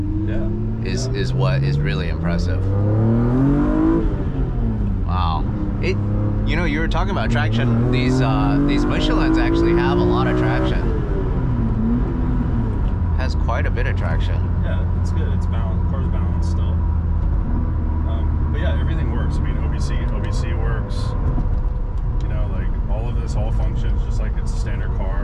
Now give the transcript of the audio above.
everything yeah. is yeah. is what is really impressive. Wow. It you know, you were talking about traction. These uh these Michelins actually have a lot of traction has quite a bit of traction. Yeah, it's good. It's balanced. Car's balanced still. Um, but yeah, everything works. I mean, OBC, OBC works. You know, like all of this all functions just like it's a standard car.